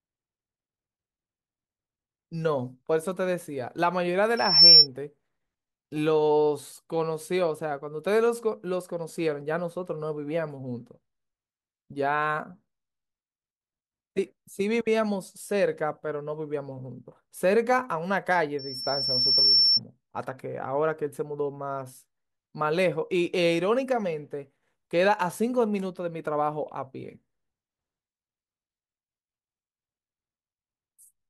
No, por eso te decía, la mayoría de la gente los conoció, o sea, cuando ustedes los, co- los conocieron, ya nosotros no vivíamos juntos, ya Sí, sí vivíamos cerca, pero no vivíamos juntos. Cerca a una calle de distancia nosotros vivíamos, hasta que ahora que él se mudó más, más lejos. Y e, irónicamente, queda a cinco minutos de mi trabajo a pie.